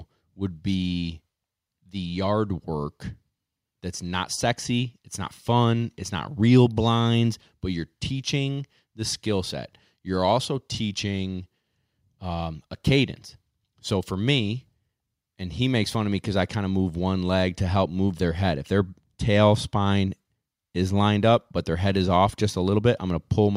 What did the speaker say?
would be the yard work that's not sexy, it's not fun, it's not real blinds, but you're teaching the skill set. You're also teaching um, a cadence. So for me, and he makes fun of me because I kind of move one leg to help move their head. If their tail spine is lined up, but their head is off just a little bit, I'm going to pull